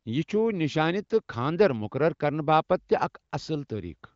یہِ چھُ نِشٲنہِ تہٕ خانٛدر مُقرر کرنہٕ باپتھ تہِ اکھ اصٕل تٲریٖخ۔